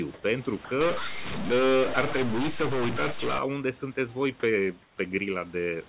pentru că Ă, ar trebui să vă uitați la unde sunteți voi pe, pe grila de